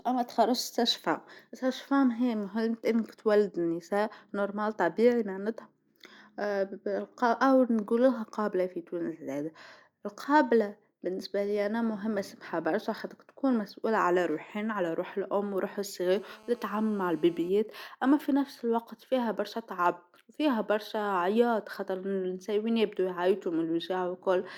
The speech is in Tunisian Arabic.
أما تخرجت قابلة، القابلة هي مهمتك انك تولد النسا نورمال طبيعي معنتها قا- نقولولها قابلة في تونس القابلة مهمة سمحة برشا خاطر تكون مسؤولة على روحين روح الأم و روح الصغير نتعامل مع البيبيات أما في نفس الوقت فيها برشا تعب فيها برشا عياط خاطر النساوين يبدو يعيطو مالوجيعة والكل